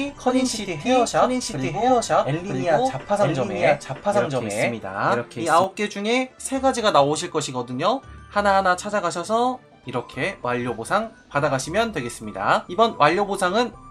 커닝시티, 커닝시티 헤어샵, 그리고 엘리니아 자파상점에 이렇게 있습니다. 이 9개 중에 3가지가 나오실 것이거든요. 하나하나 찾아가셔서 이렇게 완료 보상 받아가시면 되겠습니다. 이번 완료 보상은